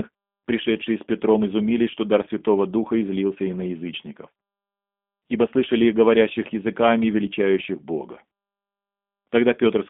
пришедшие с Петром, изумились, что дар Святого Духа излился и на язычников ибо слышали их говорящих языками и величающих Бога. Тогда Петр